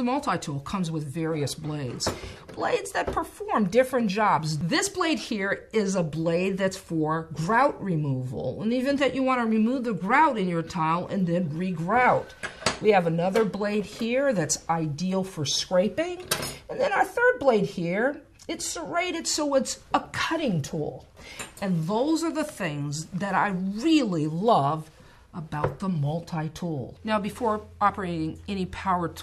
the multi-tool comes with various blades. Blades that perform different jobs. This blade here is a blade that's for grout removal. In the event that you want to remove the grout in your tile and then regrout. We have another blade here that's ideal for scraping. And then our third blade here, it's serrated so it's a cutting tool. And those are the things that I really love about the multi-tool. Now before operating any power